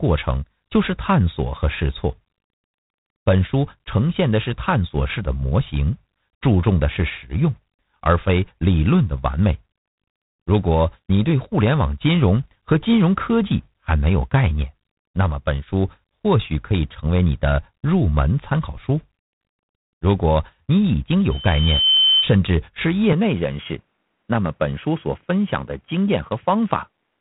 过程就是探索和试错。本书呈现的是探索式的模型，注重的是实用，而非理论的完美。如果你对互联网金融和金融科技还没有概念，那么本书或许可以成为你的入门参考书。如果你已经有概念，甚至是业内人士，那么本书所分享的经验和方法，